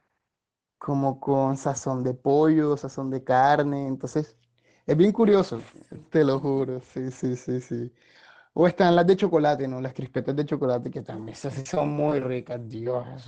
como con sazón de pollo, sazón de carne, entonces es bien curioso, te lo juro, sí, sí, sí, sí. O están las de chocolate, ¿no? Las crispetas de chocolate, que también esas sí son muy ricas, Dios, eso